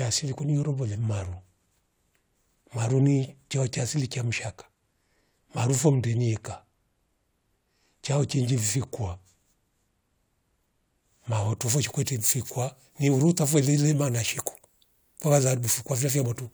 chaasili kuniro mvere malo maro ni chao cha asili kiamshaka marufo mndenyi eka chao cha chilivikwa mahotova chikwete mfikwa nihurutavo lile manashiko kwazabifu kwavivia moto